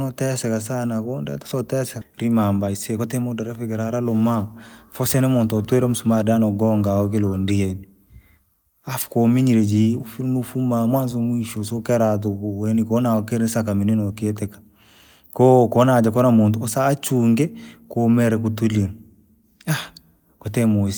noteseka sana kunireta sinoteseka. Rimamba isikotee madu rafikiraa rolumaa, faa use ni muntu utwire msumari de nogonga hao ilundwi. Afu comenyire jiii funu fumaa mwanzo mwisho siukiraa tuku yani konaa ukira sakani ninokiteka. Ko- konaaja jakura muntu kusaa achunge, kumera kutulie, kotee musi